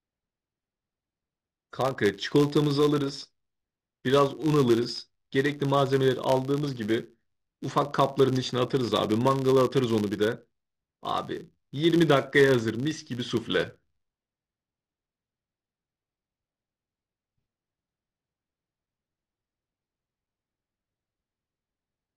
Kanka çikolatamızı alırız. Biraz un alırız. Gerekli malzemeleri aldığımız gibi ufak kapların içine atarız abi. Mangala atarız onu bir de. Abi 20 dakikaya hazır mis gibi sufle.